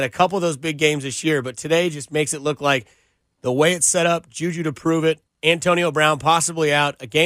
a couple of those big games this year, but today just makes it look like the way it's set up, Juju to prove it, Antonio Brown possibly out, a game